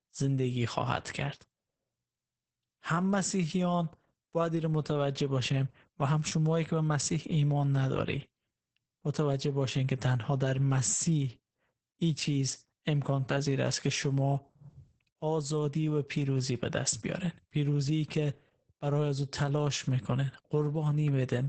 زندگی خواهد کرد هم مسیحیان باید رو متوجه باشیم و هم شمایی که به مسیح ایمان نداری متوجه باشین که تنها در مسیح ای چیز امکان پذیر است که شما آزادی و پیروزی به دست بیارین پیروزی که برای از او تلاش میکنن قربانی بدن